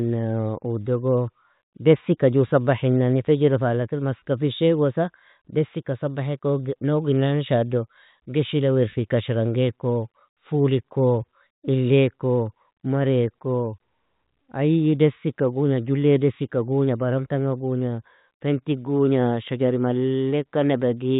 udogo desika ju sabahinani, fejiro fala kir maska fisho igosa, desika sabahekog, nouginane shaado geshil ewirfi, kashrangayko, fuliko, ilayko, marayko ayy desika gugna, julley desika gugna, baram tanga gugna fenti gugna, shajar maleka, nabagi